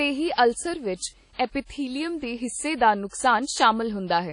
Ulcer ਵਿੱਚ epithelium ਦੇ ਹਿੱਸੇ ਦਾ ਨੁਕਸਾਨ ਸ਼ਾਮਲ ਹੁੰਦਾ ਹੈ।